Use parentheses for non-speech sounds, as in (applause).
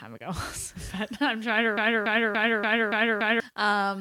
time ago. (laughs) but (laughs) I'm trying to um,